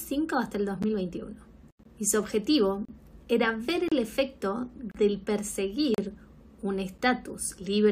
hasta el 2021. Y su objetivo era ver el efecto del perseguir un estatus libre